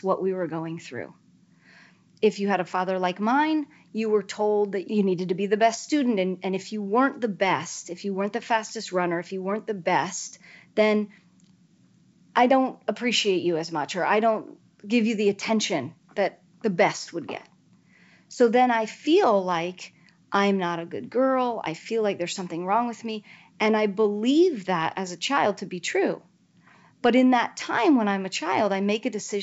what we were going through. If you had a father like mine, you were told that you needed to be the best student. And, and if you weren't the best, if you weren't the fastest runner, if you weren't the best, then I don't appreciate you as much, or I don't give you the attention that the best would get. So then I feel like I'm not a good girl. I feel like there's something wrong with me. And I believe that as a child to be true. But in that time when I'm a child, I make a decision.